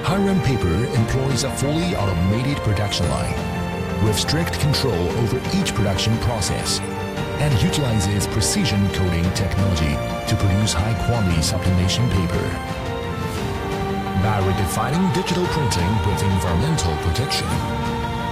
Hanrun Paper employs a fully automated production line with strict control over each production process and utilizes precision coating technology to produce high-quality sublimation paper by redefining digital printing with environmental protection.